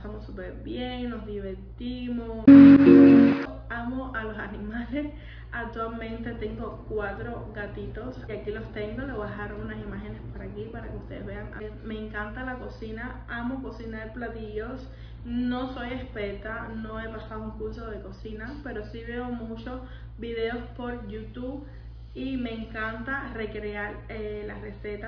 pasamos súper bien, nos divertimos. Amo a los animales. Actualmente tengo cuatro gatitos y aquí los tengo. le voy a dejar unas imágenes por aquí para que ustedes vean. Me encanta la cocina, amo cocinar platillos. No soy experta, no he pasado un curso de cocina, pero sí veo muchos videos por YouTube y me encanta recrear eh, las recetas.